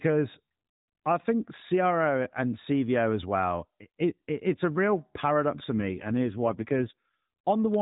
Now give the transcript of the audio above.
because I think CRO and CVO as well, it, it, it's a real paradox for me. And here's why because on the one